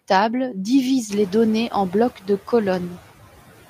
table divise les données en blocs de colonnes.